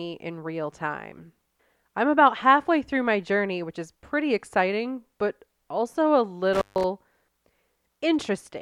me in real time. I'm about halfway through my journey, which is pretty exciting, but also a little interesting.